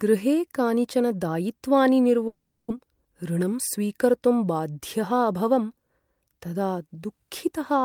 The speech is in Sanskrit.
गृहे कानिचन दायित्वानि निर्वोढुं ऋणं स्वीकर्तुं बाध्यः अभवम् तदा दुःखितः